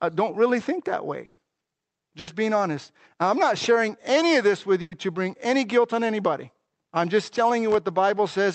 uh, don't really think that way. Just being honest. Now, I'm not sharing any of this with you to bring any guilt on anybody. I'm just telling you what the Bible says